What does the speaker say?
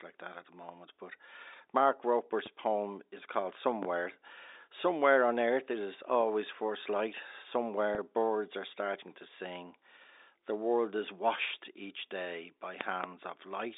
like that at the moment. But Mark Roper's poem is called Somewhere. Somewhere on earth it is always first light, somewhere birds are starting to sing. The world is washed each day by hands of light